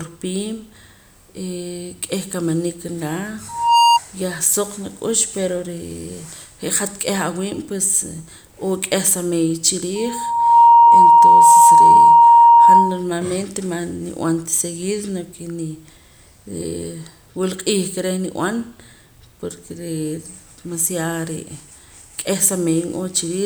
nakorpiim eh k'ih kamanik nraa yah soq nak'ux pero re' je' hat k'eh awiib' pues n'oo k'eh sameeya chiriij entonces re' han normalmente manib'an ta seguido no ke ni eh wila q'iij ka reh nib'an porque re' masiado k'eh sameeya n'oo chiriij